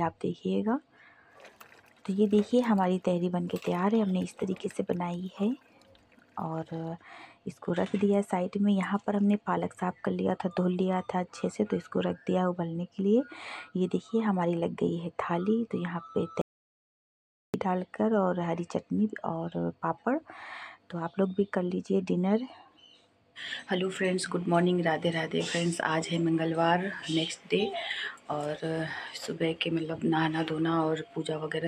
आप देखिएगा तो ये देखिए हमारी तहरी बन के तैयार है हमने इस तरीके से बनाई है और इसको रख दिया साइड में यहाँ पर हमने पालक साफ कर लिया था धो लिया था अच्छे से तो इसको रख दिया उबलने के लिए ये देखिए हमारी लग गई है थाली तो यहाँ पे घी डालकर और हरी चटनी और पापड़ तो आप लोग भी कर लीजिए dinner hello friends good morning Radhe Radhe friends आज है मंगलवार नेक्स्ट डे और सुबह के मतलब नहाना धोना और पूजा वगैरह